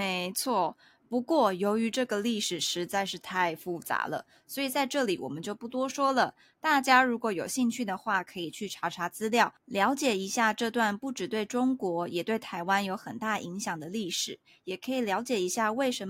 没错。不过，由于这个历史实在是太复杂了，所以在这里我们就不多说了。大家如果有兴趣的话，可以去查查资料，了解一下这段不只对中国，也对台湾有很大影响的历史，也可以了解一下为什